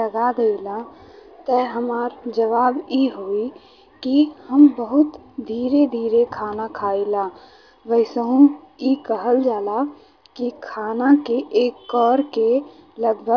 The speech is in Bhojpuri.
लगा देला ता हमार जवाब ए होई कि हम बहुत धीरे-धीरे खाना खइला। वैसहू ए कहल जाला कि खाना के एक कौर के